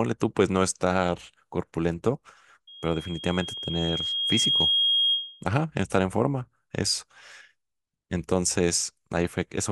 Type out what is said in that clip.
ponle tú, pues no estar corpulento, pero definitivamente tener físico, ajá, estar en forma, eso. Entonces, ahí fue, eso